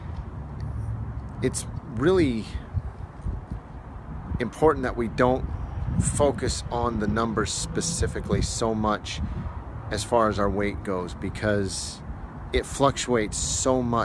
it's really important that we don't focus on the numbers specifically so much as far as our weight goes because it fluctuates so much